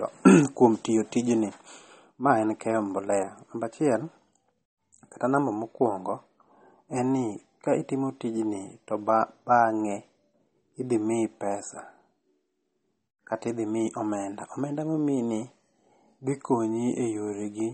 kuom tiyo tijni, mae en keyo mbolea, Namba achiel kata namba mokuongo, en ni ka itimo tijni to bang'e idhi miyi pesa. Katidhi miyi omenda. Omenda momiyi ni dhikonyi e yoregi